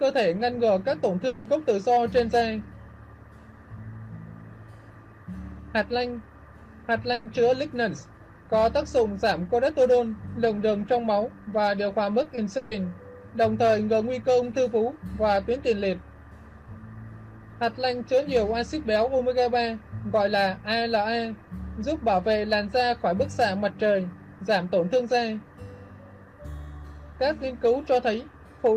cơ thể ngăn ngừa các tổn thương gốc tự do trên da Hạt lanh Hạt lanh chứa lignans, có tác dụng giảm cholesterol, lượng đường trong máu và điều hòa mức insulin, đồng thời ngừa nguy cơ ung thư vú và tuyến tiền liệt. Hạt lanh chứa nhiều axit béo omega 3 gọi là ALA, giúp bảo vệ làn da khỏi bức xạ mặt trời, giảm tổn thương da. Các nghiên cứu cho thấy phụ